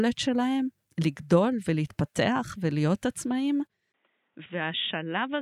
שלהם לגדול ולהתפתח ולהיות עצמאים. והשלב